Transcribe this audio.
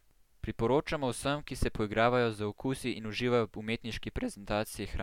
Priporočamo vsem, ki se poigravajo z okusi in uživajo v umetniški prezentaciji